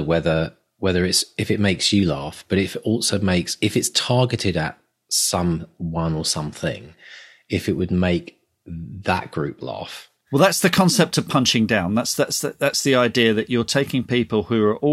whether whether it's if it makes you laugh, but if it also makes if it's targeted at someone or something, if it would make that group laugh. Well, that's the concept of punching down. That's that's the, that's the idea that you're taking people who are